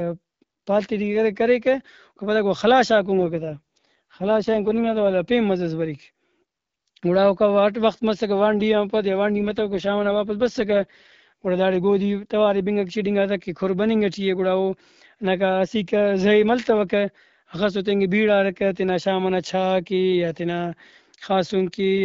پال تے ٹی ارغے کریکہ اوکا پدا خلاساکہ کُنگکہ تا ۔خلاسسا کُننگ ناتا ولدا پین مزہ ئس بریک۔ گڑا اوکا اٹ وخت مسکہ وانڈی آن پد یا وانڈی متوکہ او شام ئنا واپس مسکہ گڑا داڑے گودی توارے بنگکہ چڑینگاتا کہ کُھر بننگ ٹی اے گڑااو ہنداکا اسیکا زہ ئے ملتوکہ ہخسو تینکہ بیڑارکہ تینا شام ئنا چاء ئکہ یا تینا خاسن کے